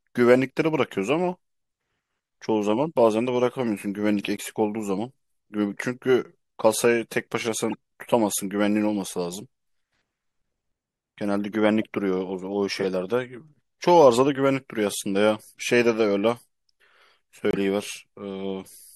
güvenlikleri bırakıyoruz ama çoğu zaman bazen de bırakamıyorsun güvenlik eksik olduğu zaman. Gü- Çünkü kasayı tek başına sen tutamazsın. Güvenliğin olması lazım. Genelde güvenlik duruyor o, o şeylerde. Çoğu arzada güvenlik duruyor aslında ya. Şeyde de öyle. Söyleyiver. Ee,